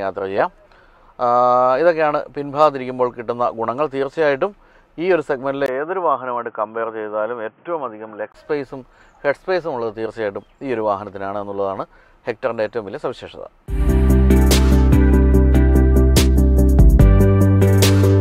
യാത്ര ചെയ്യാം ഇതൊക്കെയാണ് പിൻഭാതിരിക്കുമ്പോൾ കിട്ടുന്ന ഗുണങ്ങൾ തീർച്ചയായിട്ടും ഈ ഒരു സെഗ്മെൻറ്റിലെ ഏതൊരു വാഹനമായിട്ട് കമ്പയർ ചെയ്താലും ഏറ്റവും അധികം ലെഗ് സ്പേസും ഹെഡ് സ്പേസും ഉള്ളത് തീർച്ചയായിട്ടും ഈ ഒരു വാഹനത്തിനാണ് എന്നുള്ളതാണ് ഹെക്ടറിൻ്റെ ഏറ്റവും വലിയ സവിശേഷത